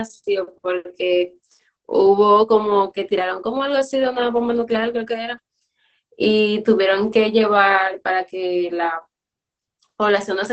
porque hubo como que tiraron como algo así de una bomba nuclear, creo que era, y tuvieron que llevar para que la población no se